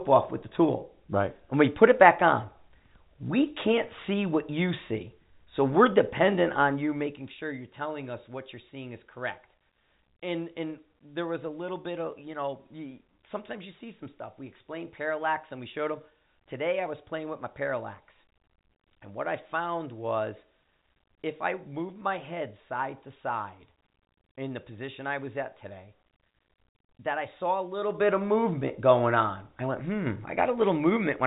off with the tool. Right. And we put it back on. We can't see what you see. So we're dependent on you making sure you're telling us what you're seeing is correct. And and there was a little bit of, you know, you, sometimes you see some stuff. We explained parallax and we showed them. Today I was playing with my parallax. And what I found was if I move my head side to side in the position I was at today, that I saw a little bit of movement going on. I went, hmm, I got a little movement when